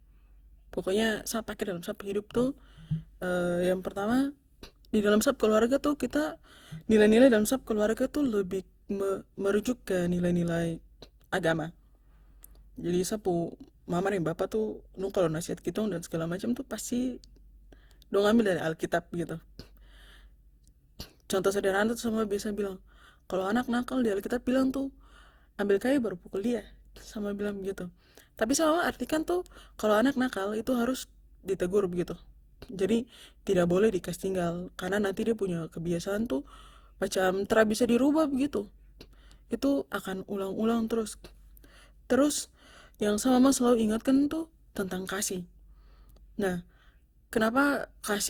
pokoknya sa pake dalam sa pu hidup tuh yang pertama di dalam sa pu keluarga itu kita nilai nilai dalam sa pu keluarga tuh lebih merujuk ke nilai nilai agama jadi sa pu mama dan bapa tuh dong kalo nasehat kitong dan segala macam tuh pasti dong ambil dari alkitab begitu contoh sederhana tuh sa mama biasa bilang kalo anak nakal di alkitab bilang tuh ambil kayu baru pukul dia sap mama bilang begitu tapi sa mama artikan tuh kalo anak nakal itu harus ditegur begitu jadi tidak boleh di kas tinggal karna nanti de punya kebiasan tuh macam tra bisa dirubah begitu itu akan ulang ulang trus, trus yang sa mama slalu ingatkan tuh tentang kasih nah kenapa kasih